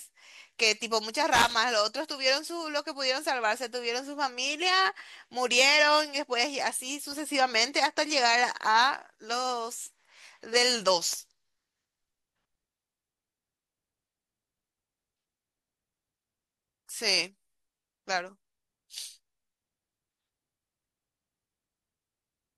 Que tipo muchas ramas, los otros tuvieron su, lo que pudieron salvarse, tuvieron su familia, murieron y después y así sucesivamente hasta llegar a los del dos Sí, claro.